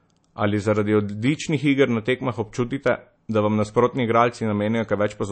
Ali zaradi odličnih iger na tekmah občutite, da vam nasprotni igralci namenjajo kaj več